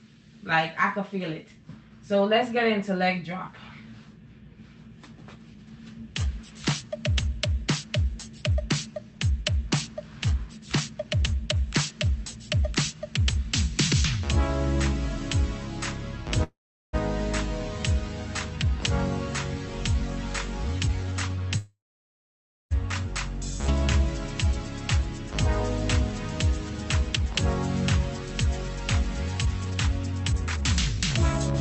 Like I could feel it. So let's get into leg drop.